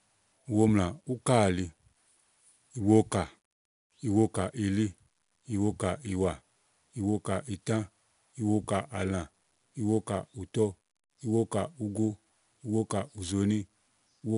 ìwomlàúkàli, ìwoká, ìwokàìli, ìwokàìwà, ìwokàìtã, ìwokàìtã, ìwokààlã, ìwokàùtɔ, ìwokàugo, ìwokàùzòòni,